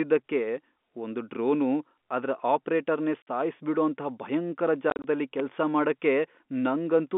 ತಡ್ದಿದ್ದಕ್ಕೆ ಒಂದ್ ಡ್ರೋನು ಅದ್ರ ಆಪ್ರೇಟರ್ನೇ ಸಾಯ್ಸ್ಬಿಡೋಂಥ ಭಯಂಕರ ಜಾಗ್ದಲ್ಲಿ ಕೆಲ್ಸ ಮಾಡಕ್ಕೆ ನಂಗಂತೂ